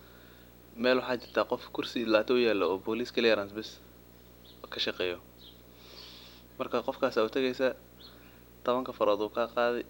meel qof kursi uyaalo waad utageysa